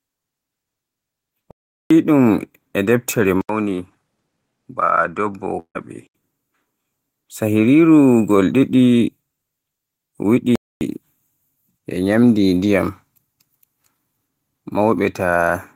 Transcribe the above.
ɗum e deftere mawni ha dooɓol kaɓe. Sahriiru ngol ɗiɗi weɗi e rimɗi ndiyam mawɓe, te